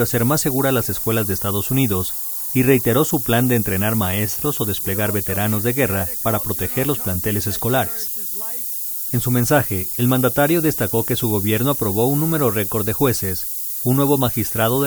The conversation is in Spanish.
hacer más seguras las escuelas de Estados Unidos y reiteró su plan de entrenar maestros o desplegar veteranos de guerra para proteger los planteles escolares. En su mensaje, el mandatario destacó que su gobierno aprobó un número récord de jueces, un nuevo magistrado de